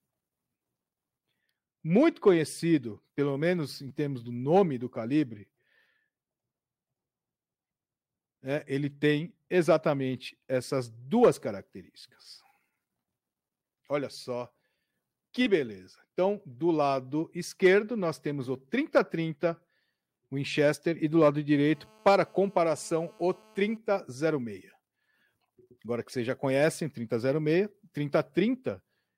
muito conhecido, pelo menos em termos do nome do calibre, é, ele tem exatamente essas duas características. Olha só que beleza. Então, do lado esquerdo, nós temos o 3030 Winchester e do lado direito, para comparação, o 3006. Agora que vocês já conhecem, 3006, 3030,